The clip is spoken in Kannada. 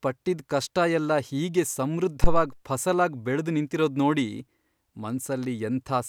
ಪಟ್ಟಿದ್ದ್ ಕಷ್ಟ ಎಲ್ಲ ಹೀಗೆ ಸಮೃದ್ಧವಾದ್ ಫಸಲಾಗ್ ಬೆಳ್ದ್ ನಿಂತಿರೋದ್ನೋಡಿ ಮನ್ಸಲ್ಲಿ ಎಂಥ